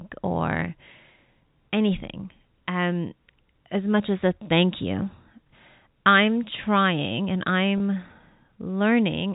or anything, um, as much as a thank you. I'm trying and I'm learning